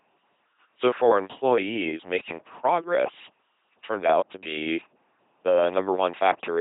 So, for employees, making progress turned out to be the number one factor